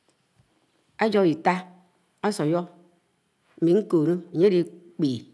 àjo̱ho̱ Itá ásuẖo ámi ṉko̱no̱ ánýe àlik̄pie,